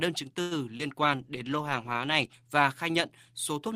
đơn chứng từ liên quan đến lô hàng hóa này và khai nhận số thuốc